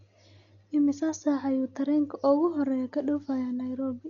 Imisa saac ayuu tareenka ugu horeeya ka dhoofayaa Nairobi?